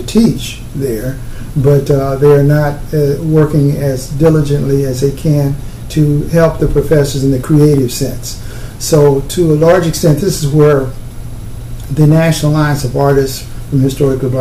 teach there, but uh, they are not uh, working as diligently as they can to help the professors in the creative sense. So, to a large extent, this is where the National Alliance of Artists from Historically